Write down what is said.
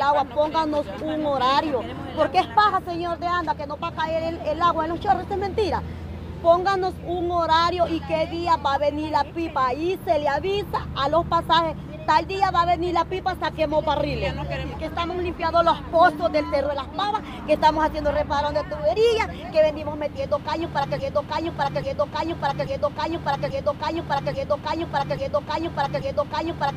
agua, pónganos un horario, porque es paja, señor de anda, que no va a caer el, agua en los chorros, es mentira. Pónganos un horario y qué día va a venir la pipa, ahí se le avisa a los pasajes tal día va a venir la pipa, saquemos barriles. que estamos limpiando los pozos del Cerro de las Pavas, que estamos haciendo reparación de tuberías, que venimos metiendo caños para que el